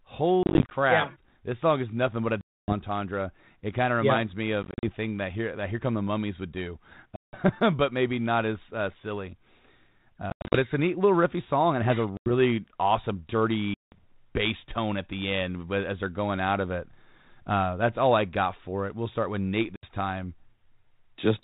Holy crap. Yeah. This song is nothing but a entendre. It kind of reminds yeah. me of anything that here that Here Come the Mummies would do, but maybe not as uh, silly. Uh, but it's a neat little riffy song and has a really awesome dirty bass tone at the end as they're going out of it. Uh, that's all I got for it. We'll start with Nate this time. Just